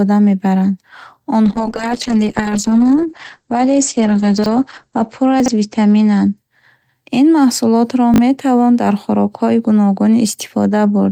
мебаранд. Онҳо гарчанде арзонанд, вале серғизо ва пур аз витаминанд. Ин маҳсулотро метавон дар хӯрокҳои гуногун истифода бурд.